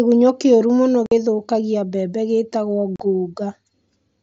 kĩgunyũ kĩũru mũno gĩthũkagia mbembe gĩtagwo ngũũnga.